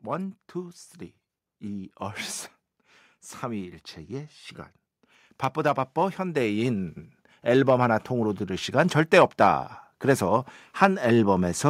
원투 쓰리 이얼산 삼일체의 시간 바쁘다 바빠 현대인 앨범 하나 통으로 들을 시간 절대 없다. 그래서 한 앨범에서